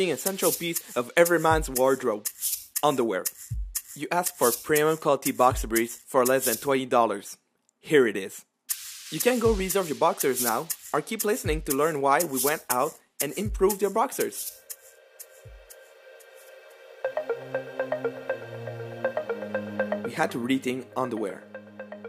a central piece of every man's wardrobe, underwear. You ask for premium quality boxer briefs for less than $20. Here it is. You can go reserve your boxers now or keep listening to learn why we went out and improved your boxers. we had to rethink underwear.